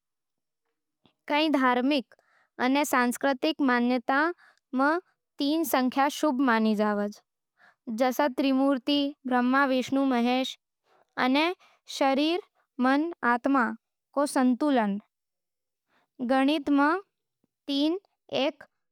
कई धार्मिक अने सांस्कृतिक मान्यतावां में तीन संख्या शुभ मानी जावे, जैसै त्रिमूर्ति ब्रह्मा, विष्णु, महेश अने शरीर-मन-आत्मा रो संतुलन। गणित में भी तीन एक